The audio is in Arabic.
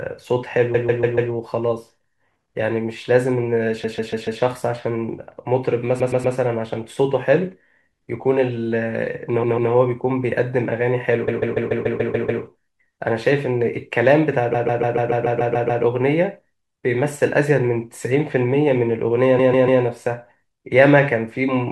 صوت حلو وخلاص يعني مش لازم ان شخص عشان مطرب مثلا عشان صوته حلو يكون ال... ان هو بيكون بيقدم اغاني حلو انا شايف ان الكلام بتاع الاغنيه بيمثل ازيد من 90% من الاغنيه نفسها ياما كان في م-